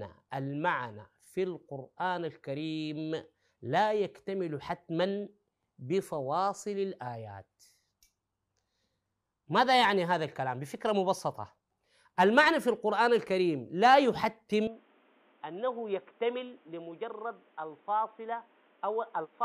المعنى في القرآن الكريم لا يكتمل حتما بفواصل الآيات ماذا يعني هذا الكلام بفكرة مبسطة المعنى في القرآن الكريم لا يحتم أنه يكتمل لمجرد الفاصلة أو